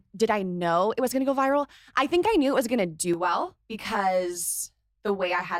did I know it was going to go viral? I think I knew it was going to do well because the way I had